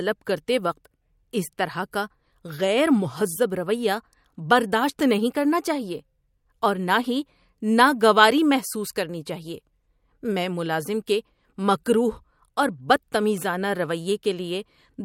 طلب کرتے وقت اس طرح کا غیر مہذب رویہ برداشت نہیں کرنا چاہیے اور نہ ہی ناگواری محسوس کرنی چاہیے۔ میں ملازم کے مکروہ اور بدتمیزانہ رویے کے لیے